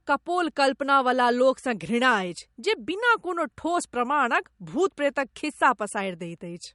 कपोल कल्पनावला लोकसँ घृणा अछि जे बिना कोनो ठोस प्रमाणक भूत प्रेतक खिस्सा पसारि दैत अछि।